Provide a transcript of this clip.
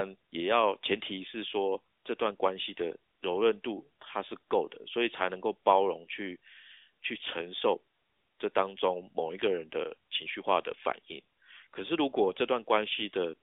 然也要前提是说，这段关系的柔韧度它是够的，所以才能够包容去去承受这当中某一个人的情绪化的反应。可是如果这段关系的